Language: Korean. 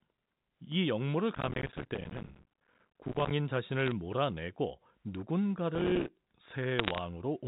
이 역모를 감행했을 때에는 국왕인 자신을 몰아내고 누군가를 새 왕으로